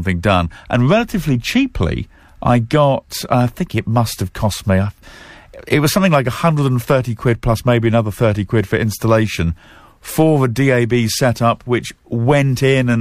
something done, and relatively cheaply. I got, I think it must have cost me. Uh, it was something like 130 quid plus maybe another 30 quid for installation for the DAB setup, which went in